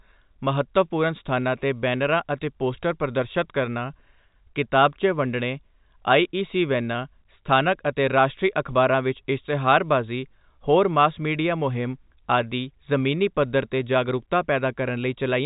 ਮਹੱਤਵਪੂਰਨ ਸਥਾਨਾਂ ਤੇ ਬੈਨਰਾਂ ਅਤੇ ਪੋਸਟਰ ਪ੍ਰਦਰਸ਼ਤ ਕਰਨਾ, ਕਿਤਾਬਚੇ ਵੰਡਣੇ, ਆਈਈਸੀ ਵੈਨਾਂ, ਸਥਾਨਕ ਅਤੇ ਰਾਸ਼ਟਰੀ ਅਖ਼ਬਾਰਾਂ ਵਿੱਚ ਇਸ਼ਤਿਹਾਰਬਾਜ਼ੀ, ਹੋਰ ਮਾਸ ਮੀਡੀਆ ਮੁਹਿੰਮ ਆਦਿ ਜ਼ਮੀਨੀ ਪੱਧਰ ਤੇ ਜਾਗਰੂਕਤਾ ਪੈਦਾ ਕਰਨ ਲਈ ਚਲਾਈਆਂ